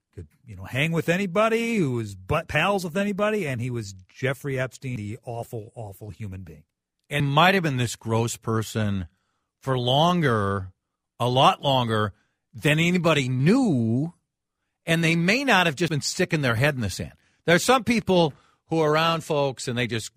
could you know hang with anybody who was but pals with anybody and he was jeffrey epstein the awful awful human being and might have been this gross person for longer a lot longer than anybody knew and they may not have just been sticking their head in the sand there's some people who are around folks and they just